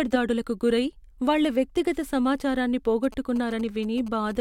దాడులకు గురై, వాళ్ళ వ్యక్తిగత సమాచారాన్ని పోగొట్టుకున్నారని విని బాధగా